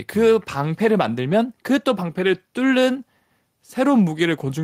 그 방패를 만들면 그 또 방패를 뚫는 새로운 무기를 곤충들이